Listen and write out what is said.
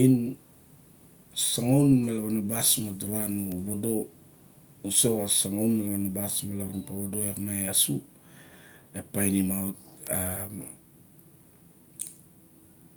sangaun ma lawanabas ma durana vovodo uso xa sangaun ma lawanabas malarun poredo lak ma yio e esu. E painim aut a,